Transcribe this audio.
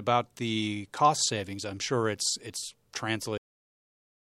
about the cost savings. I'm sure it's it's translates